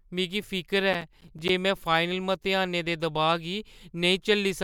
मिगी फिकर ऐ जे में फाइनल मतेहानें दे दबाऽ गी नेईं झल्ली